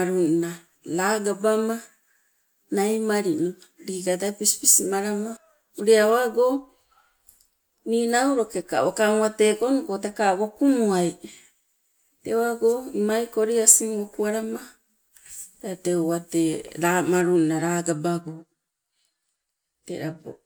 lamalunna lagabama naimalino ningka tee pispis malama, ule awago ninauloke wakang wate konuko teka wokumuwai. Tewago imaikoli asing wokuwalama tee teu wate lamalunna lagabago. Te labo.